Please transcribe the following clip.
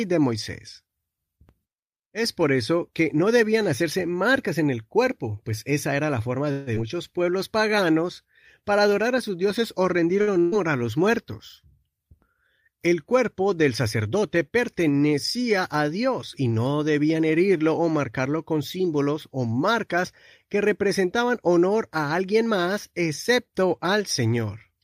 de Moisés. Es por eso que no debían hacerse marcas en el cuerpo, pues esa era la forma de muchos pueblos paganos para adorar a sus dioses o rendir honor a los muertos. El cuerpo del sacerdote pertenecía a Dios y no debían herirlo o marcarlo con símbolos o marcas que representaban honor a alguien más excepto al Señor.